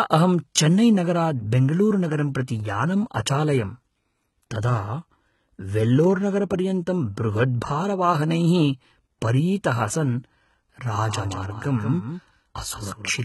अहं चेन्नैनगरात् बेङ्गलूरुनगरं प्रति यानम् अचालयम्, तदा वेल्लोर्नगरपर्यन्तं बृहत्भारवाहनैः परीतः सन् राजमार्गं असुरक्षितम्